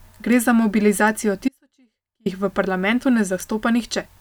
Gre za mobilizacijo jih v parlamentu ne zastopa nihče.